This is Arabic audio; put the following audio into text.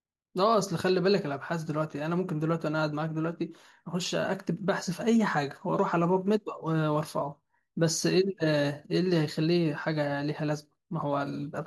لا أصل خلي بالك الأبحاث دلوقتي أنا ممكن دلوقتي وأنا قاعد معاك دلوقتي أخش أكتب بحث في أي حاجة وأروح على باب ميد وأرفعه بس إيه ال- إيه اللي هيخليه حاجة ليها لازمة؟ ما هو الأبحاث